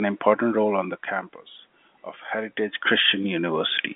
important role on the campus of Heritage Christian University.